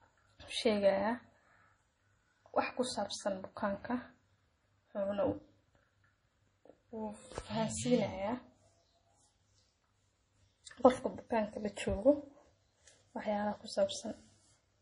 sheegaa ah wax ku saabsan bukaanka, marka wuxuna u, uu fahansii leeyaa qofka bukaanka la joogo. Waxyaabaha ku saabsan